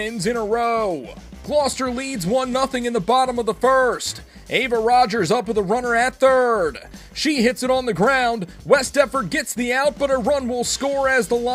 wins in a row. Gloucester leads 1 0 in the bottom of the first. Ava Rogers up with a runner at third. She hits it on the ground. West Deptford gets the out, but a run will score as the